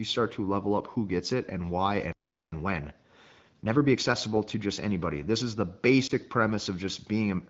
you start to level up who gets it and why and when. Never be accessible to just anybody. This is the basic premise of just being a,